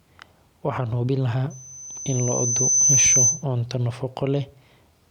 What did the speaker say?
waxan hubin lahaa in lo'da hesho cunto nafaqo leh